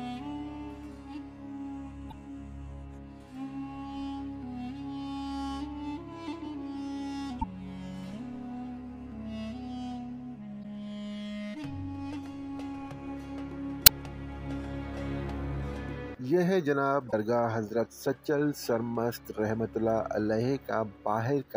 یہ ہے جناب درگاہ حضرت سچل سرمست رحمت اللہ علیہ کا باہر